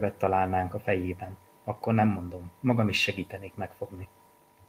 találnánk a fejében, akkor nem mondom, magam is segítenék megfogni.